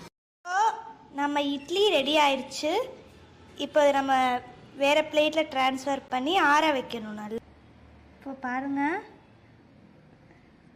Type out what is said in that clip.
நம்ம இட்லி ரெடி ஆயிடுச்சு இப்போ நம்ம வேறு பிளேட்டில் ட்ரான்ஸ்ஃபர் பண்ணி ஆற வைக்கணும் நல்லா இப்போ பாருங்கள்